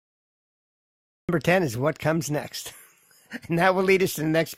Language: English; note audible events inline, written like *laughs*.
Number 10 is what comes next. *laughs* And that will lead us to the next